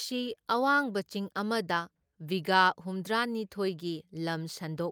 ꯃꯁꯤ ꯑꯋꯥꯡꯕ ꯆꯤꯡ ꯑꯃꯗ ꯕꯤꯘꯥ ꯍꯨꯝꯗ꯭ꯔꯥꯅꯤꯊꯣꯢꯒꯤ ꯂꯝ ꯁꯟꯗꯣꯛꯂꯤ꯫